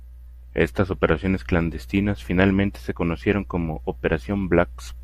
Estas operaciones clandestinas finalmente se conocieron como "Operación Black Spot".